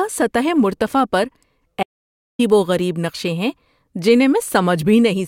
سطح مرتفع پر عجیب و غریب نقشے ہیں جنہیں میں سمجھ بھی نہیں